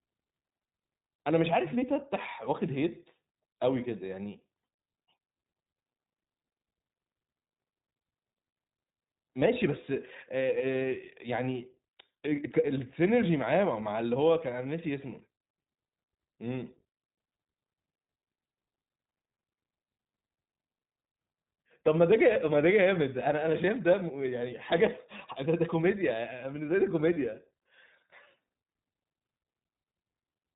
انا مش عارف ليه تفتح واخد هيت قوي كده يعني ماشي بس آه، آه، يعني آه، ك- السينرجي معاه مع مع اللي هو كان انا ناسي اسمه مم. طب ما ده جا... ما ده جامد انا انا شايف ده م- يعني حاجه ده ده كوميديا آه، بالنسبه لي ده كوميديا